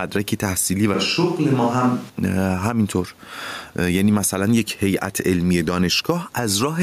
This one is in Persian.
مدرک تحصیلی و شغل ما هم همینطور یعنی مثلا یک هیئت علمی دانشگاه از راه